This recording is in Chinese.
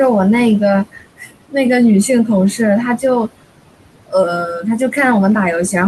我那个 那个女性同事，她就，呃，她就看我们打游戏，然